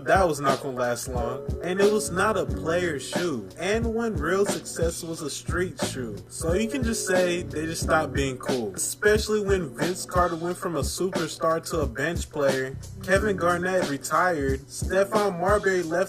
that was not gonna last long. And it was not a player shoe. And one real success was a street shoe. So you can just say they just stopped being cool. Especially when Vince Carter went from a superstar to a bench player, Kevin Garnett retired, Stephon Marbury left